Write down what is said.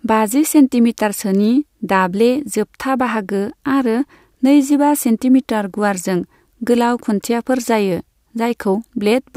बाजि सेन्टिमिटारसोनि दाब्ले जोबथा बाहागो आरो नैजिबा सेन्टिमिटार गुवारजों गोलाव खुन्थियाफोर जायो, जायखौ ब्लेड